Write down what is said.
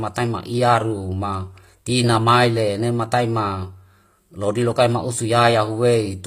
matai ma iyaru tinna maile nematai ma lodi lokai ma usu ya yahuwei